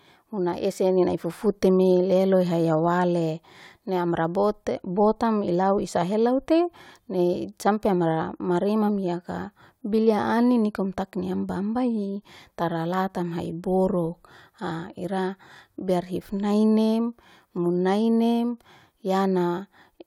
huna ese annin ai fufu te me leloi haya wale na amra bote botam ilau isa helou te nei sampi a mara marim ya ka bilya annin ni komtak niam mbamba i tara la ta tamha'i boro a ira berhifnainim munainem yana